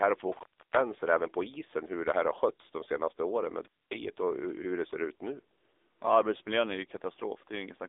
här får konsekvenser även på isen. Hur det här har skötts de senaste åren med dömeriet och hur det ser ut nu. Ja, arbetsmiljön är ju katastrof, det är ju inget snack